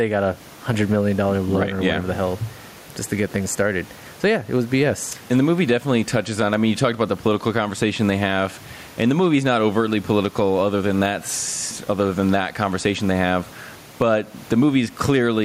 they got a hundred million dollar loan right, or yeah. whatever the hell just to get things started. So yeah, it was BS. And the movie definitely touches on. I mean, you talked about the political conversation they have, and the movie's not overtly political, other than that, other than that conversation they have. But the movie's clearly